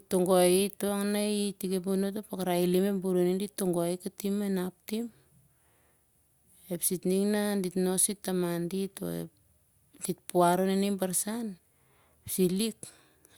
togoi kai boroi ap nah i nap tim e sitning na dit nos sur e taman dit oh dit puar on i ning ep barsan ep silik.